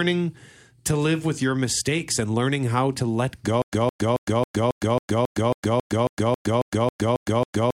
learning to live with your mistakes and learning how to let go.